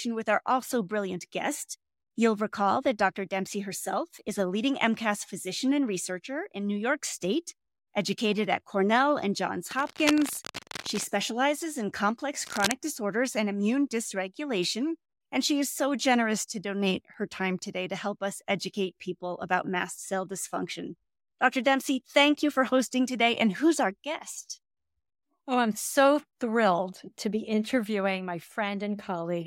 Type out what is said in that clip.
with our also brilliant guest. You'll recall that Dr. Dempsey herself is a leading MCAS physician and researcher in New York State Educated at Cornell and Johns Hopkins, she specializes in complex chronic disorders and immune dysregulation, and she is so generous to donate her time today to help us educate people about mast cell dysfunction. Dr. Dempsey, thank you for hosting today. And who's our guest? Oh, I'm so thrilled to be interviewing my friend and colleague,